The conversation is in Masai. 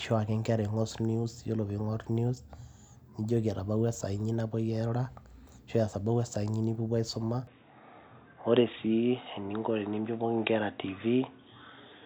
ake nkera ingur news ,nijoki etabawua esaa inyi napoi airura arashu etabawua esaa isnyi nipopuo aisuma. Ore sii eninko peimpinoki nkera tv